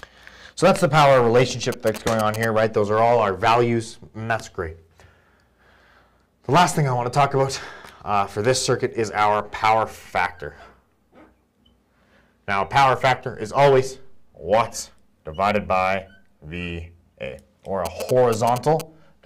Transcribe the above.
So that's the power relationship that's going on here, right? Those are all our values, and that's great. The last thing I want to talk about uh, for this circuit is our power factor. Now, power factor is always watts divided by VA, or a horizontal